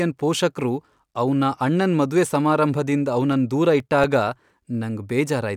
ಪೋಷಕ್ರು ಅವ್ನ ಅಣ್ಣನ್ ಮದುವೆ ಸಮಾರಂಭದಿಂದ್ ಅವನನ್ ದೂರ ಇಟ್ಟಾಗ ನಂಗ್ ಬೇಜಾರಾಯ್ತು.